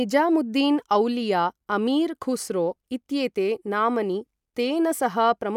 निज़ामुद्दीन् औलिया, अमीर् खुस्रो इत्येते नामनी तेन सह